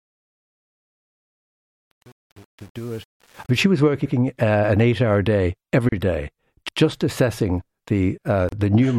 people that she supported, the time that she took to to do it. I mean, she was working uh, an eight-hour day every day, just assessing the uh, the